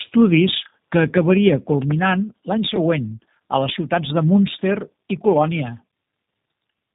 Estudis que acabaria culminant l'any següent a les ciutats de Münster i Colònia.